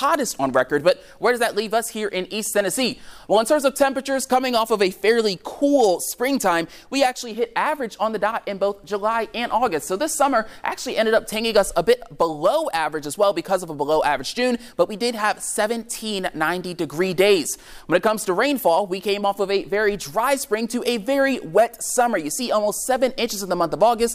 hottest on record. But where does that leave us here in East Tennessee? Well, in terms of temperatures coming off of a fairly cool springtime, we actually hit average on the dot in both July and August. So this summer actually ended up taking us a bit below average as well because of a below below average June, but we did have 17 90 degree days. When it comes to rainfall, we came off of a very dry spring to a very wet summer. You see almost seven inches in the month of August.